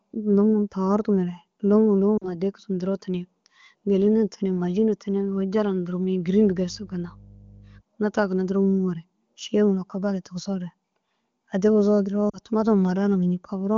kogoordimere lumo lumo addi kisim duro tinii. Gîleni na tinii maaji na tuniŋ, kurunjala na duro mû-i giriima geresig ginna. Ina ta ginna duro mûmore šimma loko gali tigisoore addi muzoore duro tumatuma maraa mû-i paburoo